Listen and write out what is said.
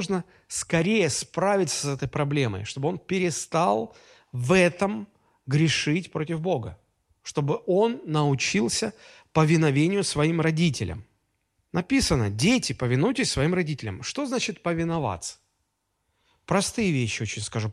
можно скорее справиться с этой проблемой, чтобы он перестал в этом грешить против Бога, чтобы он научился повиновению своим родителям. Написано, дети, повинуйтесь своим родителям. Что значит повиноваться? Простые вещи очень скажу.